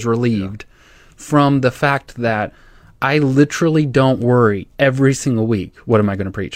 relieved. Yeah from the fact that I literally don't worry every single week what am I going to preach